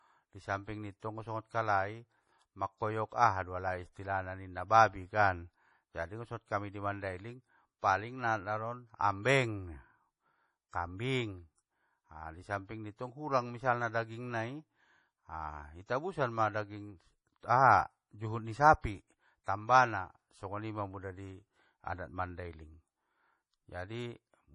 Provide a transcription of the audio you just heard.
i samping ittong anggo songon kalai mangkoyok aha do alai istilahna ninna babi kan!, jadi anggo songon kami i mandailing paling na naron ambeng! Ning ia, kambing, a disamping ittong hurang misalna daging nai, a itabusan ma daging ni aha juhut ni sapi, tambana songonima mula di adat mandailing, jadi